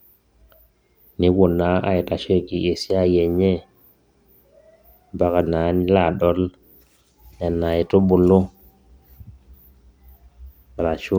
nepuo naa aitasheki esiai enye mpaka naa nilo adol nena aitubulu arashu